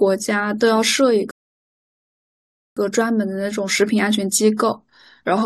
国家都要设一个专门的那种食品安全机构，然后